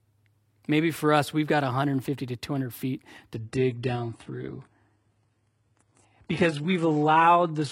Maybe for us, we've got 150 to 200 feet to dig down through because we've allowed this